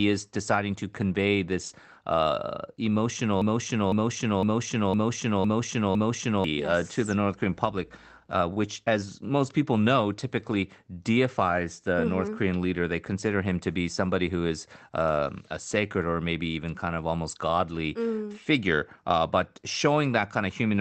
is deciding to convey this uh, emotional uh, yes. uh, to the North Korean public. Uh, which, as most people know, typically deifies the mm-hmm. North Korean leader. They consider him to be somebody who is um, a sacred or maybe even kind of almost godly mm. figure. Uh, but showing that kind of human